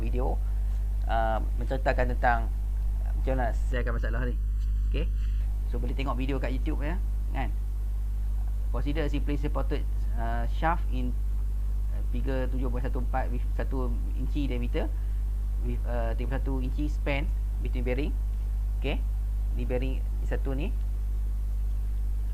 video uh, menceritakan tentang macam mana saya akan masalah ni okey so boleh tengok video kat YouTube ya kan consider simply supported uh, shaft in 3714 with 1 inci diameter with uh, 31 inci span between bearing okey ni bearing satu ni